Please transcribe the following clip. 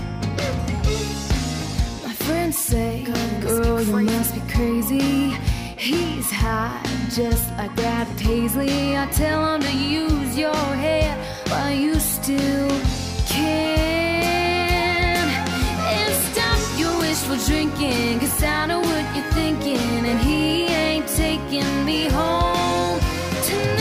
My friends say, Girl, you must be crazy. He's hot, just like Brad Paisley. I tell him to use your head while you still can. And stop your wishful drinking, cause I know what you're thinking. And he ain't taking me home.